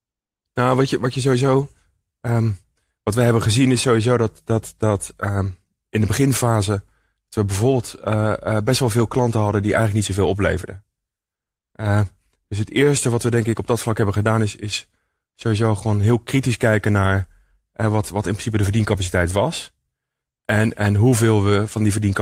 Nou, wat je, wat je sowieso. Ehm, wat we hebben gezien is sowieso dat, dat, dat ehm, in de beginfase. dat we bijvoorbeeld eh, eh, best wel veel klanten hadden die eigenlijk niet zoveel opleverden. Eh, dus het eerste wat we denk ik op dat vlak hebben gedaan is, is sowieso gewoon heel kritisch kijken naar eh, wat, wat in principe de verdiencapaciteit was. En, en hoeveel we van die